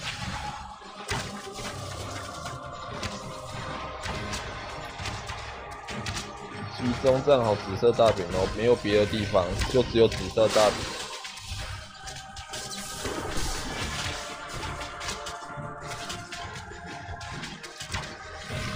站好紫色大饼哦，没有别的地方，就只有紫色大饼。